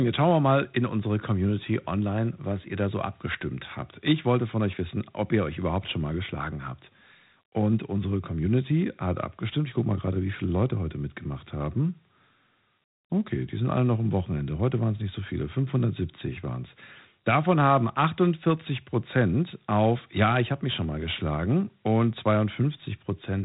jetzt schauen wir mal in unsere Community online, was ihr da so abgestimmt habt. Ich wollte von euch wissen, ob ihr euch überhaupt schon mal geschlagen habt. Und unsere Community hat abgestimmt. Ich gucke mal gerade, wie viele Leute heute mitgemacht haben. Okay, die sind alle noch am Wochenende. Heute waren es nicht so viele. 570 waren es. Davon haben 48 auf Ja, ich habe mich schon mal geschlagen und 52